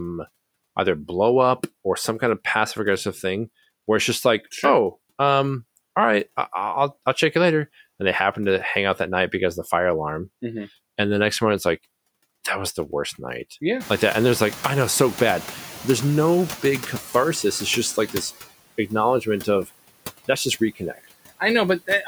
either blow up or some kind of passive aggressive thing where it's just like sure. oh um all right I- will I'll check you later and they happen to hang out that night because of the fire alarm mm-hmm. and the next morning it's like that was the worst night yeah like that and there's like i know so bad there's no big catharsis it's just like this acknowledgement of Let's just reconnect. I know, but that